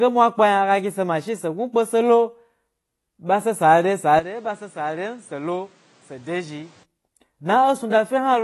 mwakpa yna aga gise mashi se gnukpe selo, ɓa se sare, sare e ɓa sė sė rem, belo be de zhi dna esnuda fye hna